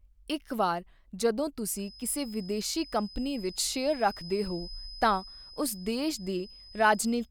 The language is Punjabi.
ਇੱਕ ਵਾਰ ਜਦੋਂ ਤੁਸੀਂ ਕਿਸੇ ਵਿਦੇਸ਼ੀ ਕੰਪਨੀ ਵਿੱਚ ਸ਼ੇਅਰ ਰੱਖਦੇ ਹੋ ਤਾਂ ਉਸ ਦੇਸ਼ ਦੇ ਰਾਜਨੀਤਕ